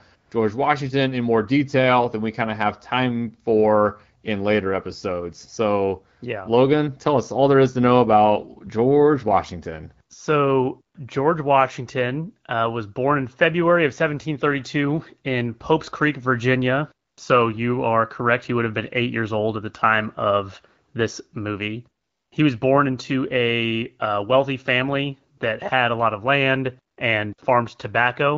George Washington in more detail than we kind of have time for in later episodes. So, yeah. Logan, tell us all there is to know about George Washington. So, George Washington uh, was born in February of 1732 in Pope's Creek, Virginia. So, you are correct. He would have been eight years old at the time of this movie. He was born into a uh, wealthy family that had a lot of land and farmed tobacco,